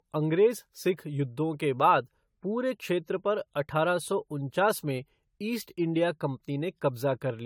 अंग्रेज़ सिख युद्धों के बाद पूरे क्षेत्र पर अठारह सौ उनचास में ईस्ट इंडिया कंपनी ने कब्ज़ा कर